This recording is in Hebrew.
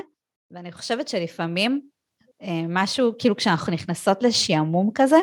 ואני חושבת שלפעמים אה, משהו, כאילו כשאנחנו נכנסות לשעמום כזה,